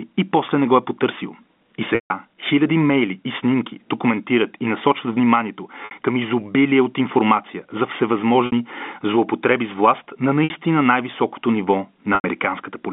и после не го е потърсил. И сега хиляди мейли и снимки документират и насочват вниманието към изобилие от информация за всевъзможни злоупотреби с власт на наистина най-високото ниво на американската